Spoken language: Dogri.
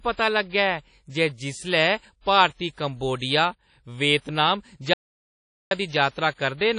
पता लग्गा ऐ जे जिसलै भारती कंबोडिया, वियतनाम जां दी यात्रा करदे